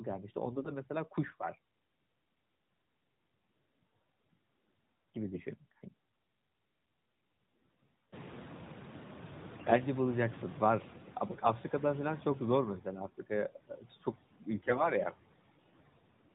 gelmişti. Onda da mesela kuş var gibi düşün. Hani Bence bulacaksın. Var. Ama bak Afrika'dan falan çok zor mesela. Afrika'ya e, çok ülke var ya.